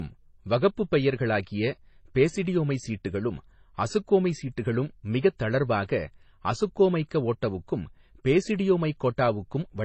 வகப்புப் பெயர்களாகிய பேசிடியோமை சீட்டுகளும் அசுக்கோமை சீட்டுகளும் மிகத் தளர்வாக அசுக்கோமைக்கஓட்டவுக்கும் பேசிடியோமைக்கோட்டாவுக்கும்